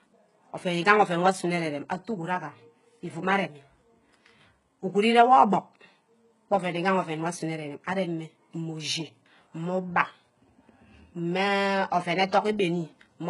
ouen igaha ouen wir asunor ere-rem, atu ugurú agam iuum areme, uguru ire-wor gee obuck, bang ouen igehe ouen wor asunor are-rem, areme mushi, mmu gba, meh ouen edycj igbeni, meh